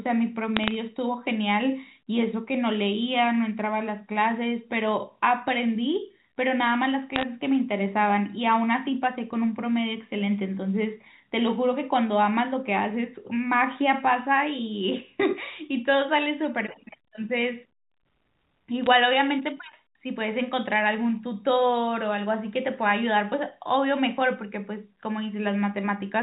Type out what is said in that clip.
sea, mi promedio estuvo genial y eso que no leía, no entraba a las clases, pero aprendí, pero nada más las clases que me interesaban y aún así pasé con un promedio excelente. Entonces, te lo juro que cuando amas lo que haces, magia pasa y, y todo sale súper bien. Entonces, Igual, obviamente, pues si puedes encontrar algún tutor o algo así que te pueda ayudar, pues obvio mejor, porque pues como dices, las matemáticas